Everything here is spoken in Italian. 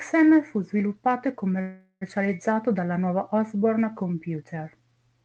Vixen fu sviluppato e commercializzato dalla nuova Osborne Computer.